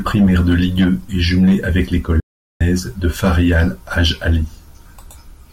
primaire de Ligueux est jumelée avec l'école libanaise de Farihaal-Hajj-Ali.